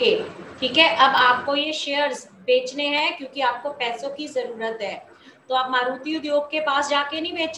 के ठीक है अब आपको ये शेयर्स बेचने हैं क्योंकि आपको पैसों की जरूरत है तो आप मारुति उद्योग के पास जाके नहीं